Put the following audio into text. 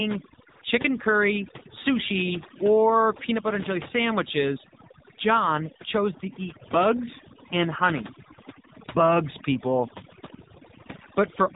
chicken curry, sushi, or peanut butter and jelly sandwiches, John chose to eat bugs and honey. Bugs, people. But for